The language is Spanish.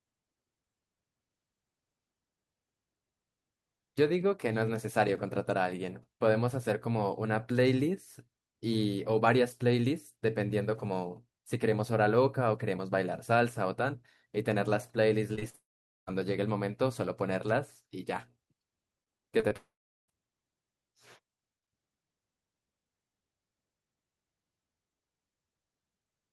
Yo digo que no es necesario contratar a alguien. Podemos hacer como una playlist y o varias playlists dependiendo como si queremos hora loca o queremos bailar salsa o tan y tener las playlists listas cuando llegue el momento solo ponerlas y ya. ¿Qué te